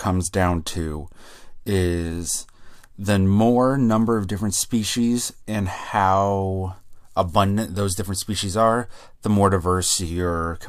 comes down to is the more number of different species and how abundant those different species are, the more diverse your